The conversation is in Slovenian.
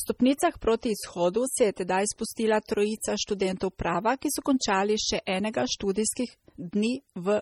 stopnicah proti izhodu se je tedaj spustila trojica študentov prava, ki so končali še enega študijskih dni v